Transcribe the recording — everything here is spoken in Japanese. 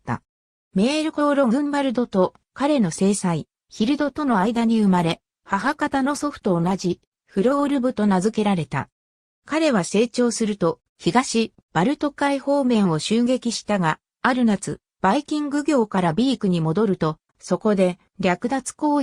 た。メールーログンバルドと彼の制裁。ヒルドとの間に生まれ、母方の祖父と同じ、フロール部と名付けられた。彼は成長すると、東、バルト海方面を襲撃したが、ある夏、バイキング業からビークに戻ると、そこで略奪行